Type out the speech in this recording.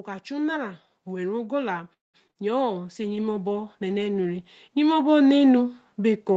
oka chu nare wen ru ofor laa yōō se lyime obot naa naa re lyime ober onaa nu be kōō